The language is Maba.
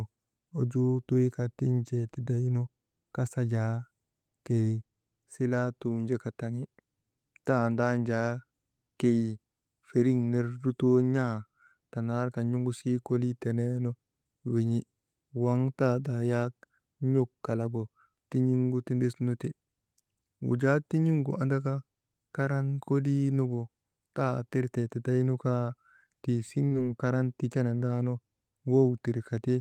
ajuu tuyka tin̰tee tidaynu kasa jaa keyi silaa tuujeka taŋi, tandan jaa keyi feriŋ ner lutoo n̰a tanaarka n̰ugusii kolii teneenu wi n̰i. Waŋ tadaa yak n̰uk kalagu tin̰iŋu tindisnu ti. Wujaa tin̰iŋu andaka karan koliinugu tatirtee tiday nukaa, tii siŋ nun karan tikenandaa nu woy tirka ti.